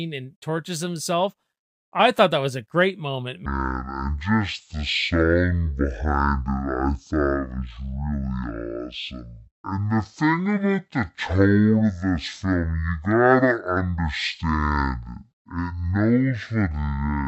and torches himself. I thought that was a great moment, man. And just the song behind it, I thought was really awesome. And the thing about the tone of this film, you got to understand it. It knows what it